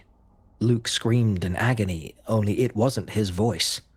Luke screamed in agony, only it wasn't his voice.